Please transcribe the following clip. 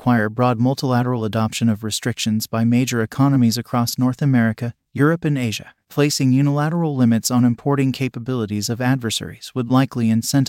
require broad multilateral adoption of restrictions by major economies across North America, Europe, and Asia placing unilateral limits on importing capabilities of adversaries would likely incentivize